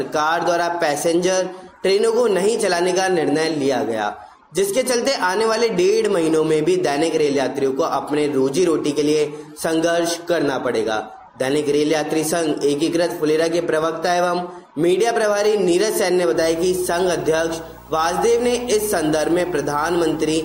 सरकार द्वारा पैसेंजर ट्रेनों को नहीं चलाने का निर्णय लिया गया जिसके चलते आने वाले डेढ़ महीनों में भी दैनिक रेल यात्रियों को अपने रोजी रोटी के लिए संघर्ष करना पड़ेगा दैनिक रेल यात्री संघ एकीकृत फुलेरा के प्रवक्ता एवं मीडिया प्रभारी नीरज सैन ने बताया कि संघ अध्यक्ष वासदेव ने इस संदर्भ में प्रधानमंत्री